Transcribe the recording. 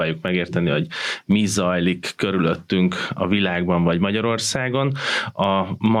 megérteni, hogy mi zajlik körülöttünk a világban vagy Magyarországon. A